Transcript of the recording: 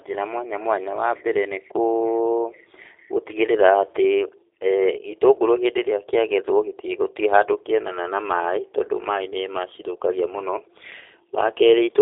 njĩra mwanya mwanya. Wambere nĩkũ, gũtigĩrĩra atĩ itũngũrũ hĩndĩ ĩrĩa kĩagethwo gĩti, gũtirĩ handũ kĩonana na maaĩ tondũ maaĩ nĩmacithũkagia mũno. Wakerĩ